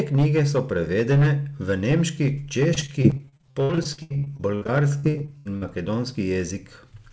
knjige so prevedene v nemški, češki, poljski, bolgarski in makedonski jezik.